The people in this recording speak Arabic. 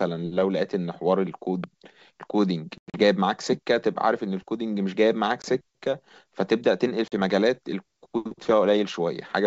مثلا لو لقيت إن حوار الكود الكودينج مش جايب معاك سكة تبقى عارف إن الكودينج مش جايب معاك سكة فتبدأ تنقل في مجالات الكود فيها قليل شوية حاجة